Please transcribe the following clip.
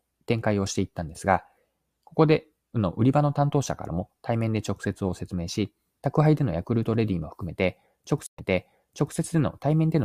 展開をしていったんですが、ここでの売り場の担当者からも対面で直接を説明し、宅配でのヤクルトレディも含めて直接での対面での